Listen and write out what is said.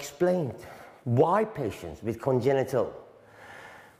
explained why patients with congenital